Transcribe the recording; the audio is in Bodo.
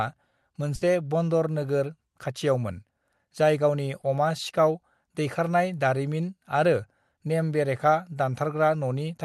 मोनसे बन्दर नोगोर खाथियावमोन, जाय गावनि अमा-सिखाव दैखारनाय दारिमिन आरो नेम बेरेखा दानथारग्रा न'नि